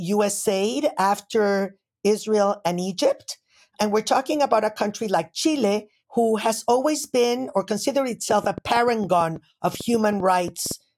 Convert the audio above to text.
USAID after Israel and Egypt. And we're talking about a country like Chile, who has always been or considered itself a paragon of human rights,